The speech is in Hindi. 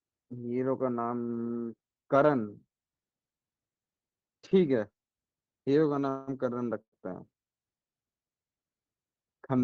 हीरो का नाम करण ठीक है हीरो का नाम करण रखते हैं